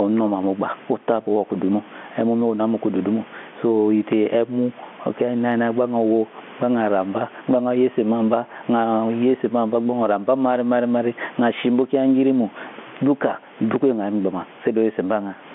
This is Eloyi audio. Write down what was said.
onama mogba otaba owɔku du mo, emumi onamukudu du mo so iyite emu iyoinayina gba əawo gba əaraba əayese maba yayese maba gba əa ramba marimari da shibo kiya ngirimo duka inde gba əayi mi gbama seyide oyese baya,